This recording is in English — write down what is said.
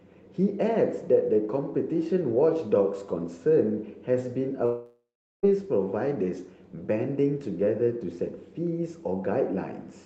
he adds that the competition watchdog's concern has been service providers banding together to set fees or guidelines